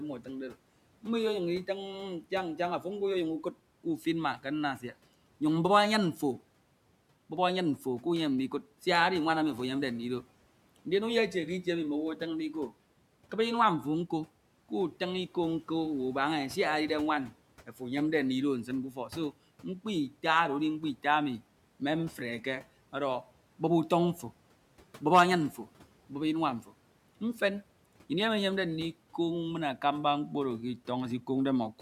mmo inyenyum idion ntian ntian. nyun bup anyin afo bup anyin mfo kunyem ndikud siak edi nwan emi ofo emyemde ndido ndin uyetin kilie emi mm'owu atinde iko. kibi inua mfo. kutin iko nko ubana e siak edide nwan ofo enyemade ndida nsin k'ufok so mkpo ita oro edi mkpo ita emi memfreke. odoho bup ufon mfo. bup inua mfo. bup anyin mfo mfen. imi emi enyemade ndikon inn akamba mkpo oro esikonde mme okworo